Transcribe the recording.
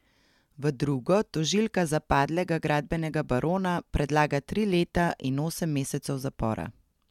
V drugo tožilka za padlega gradbenega barona predlaga tri leta in osem mesecev zapora.